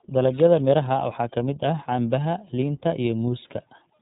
Dalagyada miraha waxaa ka mid ah canbaha, liinta, iyo muuska.